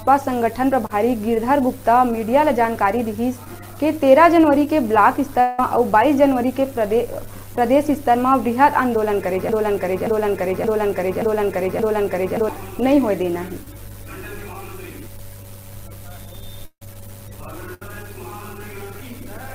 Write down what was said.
संगठन प्रभारी गिरधर गुप्ता मीडिया ल जानकारी दी के तेरह जनवरी के ब्लॉक स्तर और बाईस जनवरी के प्रदेश प्रदेश स्तर में वृहद आंदोलन करे जा नहीं हो देना है